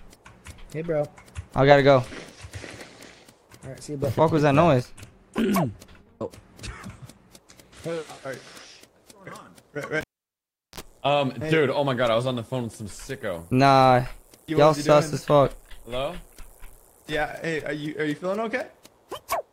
Hey, bro. I gotta go. Alright, see you, The fuck was that noise? oh. Alright. Um, hey. dude, oh my god, I was on the phone with some sicko. Nah. Y'all sus as fuck. Hello? Yeah, hey, are you are you feeling okay?